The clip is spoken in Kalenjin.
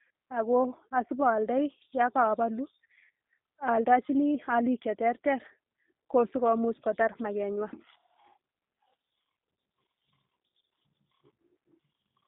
ago asipaaldoi yon kaabalu aaldochini aalik cheterter kosikomuch kotar magenywan.